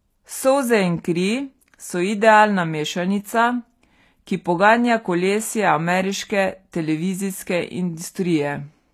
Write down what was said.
Solze in kri so idealna mešanica, ki poganja kolesje ameriške televizijske industrije.